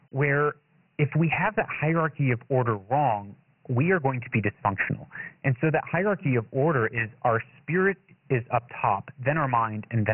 where if we have that hierarchy of order wrong, we are going to be dysfunctional. And so that hierarchy of order is our spirit is up top, then our mind, and then